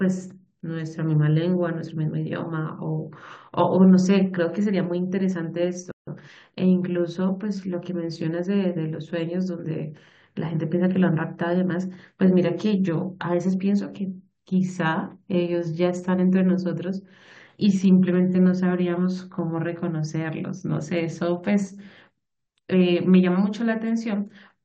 pues, nuestra misma lengua, nuestro mismo idioma? O, o, o no sé, creo que sería muy interesante esto. E incluso, pues, lo que mencionas de, de los sueños, donde la gente piensa que lo han raptado y demás, pues mira que yo a veces pienso que quizá ellos ya están entre nosotros y simplemente no sabríamos cómo reconocerlos. No sé, eso pues eh, me llama mucho la atención,